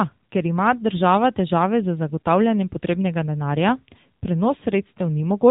ker ima država težave z zagotavljanjem potrebnega denarja, prenos sredstev ni